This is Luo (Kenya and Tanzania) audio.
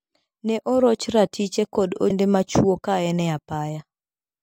Ne oroch ratiche kod ojende ma chwo kaen epaya.